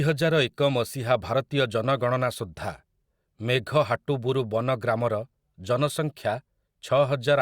ଦୁଇହଜାରଏକ ମସିହା ଭାରତୀୟ ଜନଗଣନା ସୁଦ୍ଧା, ମେଘହାଟୁବୁରୁ ବନ ଗ୍ରାମର ଜନସଂଖ୍ୟା ଛଅହଜାର